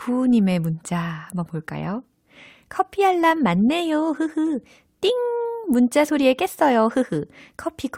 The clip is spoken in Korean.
문자 한번 볼까요? 커피 알람 맞네요. 흐흐. 띵! 문자 소리에 깼어요. 흐흐. 커피